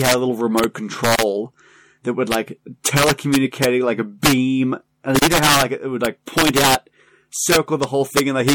had a little remote control that would like telecommunicating like a beam. And uh, you know how like it would like point out, circle the whole thing, and like he